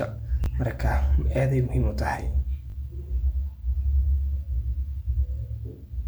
marka aad Aya muhim u tahay .